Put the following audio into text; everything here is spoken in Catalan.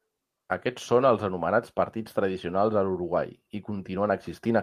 Aquests són els anomenats partits tradicionals a l'Uruguai, i continuen existint